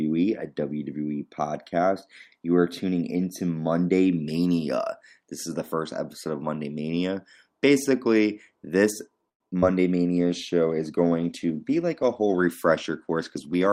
a WWE podcast. You are tuning into Monday Mania. This is the first episode of Monday Mania. Basically, this Monday Mania show is going to be like a whole refresher course because we